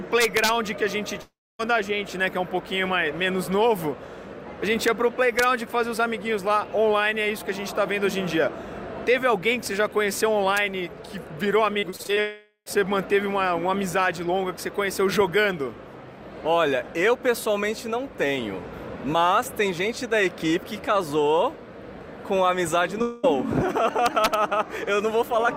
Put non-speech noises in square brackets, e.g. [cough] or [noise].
playground que a gente quando a gente, né, que é um pouquinho mais, menos novo, a gente ia pro playground fazer os amiguinhos lá online, é isso que a gente está vendo hoje em dia. Teve alguém que você já conheceu online que virou amigo seu você manteve uma, uma amizade longa que você conheceu jogando? Olha, eu pessoalmente não tenho, mas tem gente da equipe que casou com amizade no UOL. [laughs] Eu não vou falar